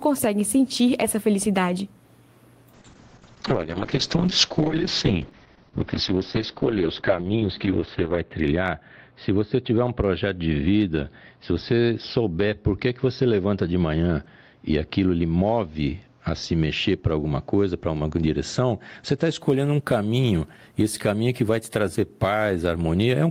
conseguem sentir essa felicidade? Olha, é uma questão de escolha, sim. Porque se você escolher os caminhos que você vai trilhar, se você tiver um projeto de vida, se você souber por que, que você levanta de manhã, e aquilo lhe move a se mexer para alguma coisa, para uma direção, você está escolhendo um caminho. E esse caminho é que vai te trazer paz, harmonia, é um